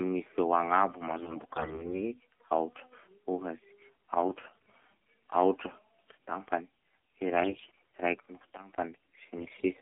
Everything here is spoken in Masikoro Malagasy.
gny feo agnabo manomboky amy gny aotra. Ohatsy: aotra, aotra sy tampany, iraky, iraiky noho tampany, sy ny sisa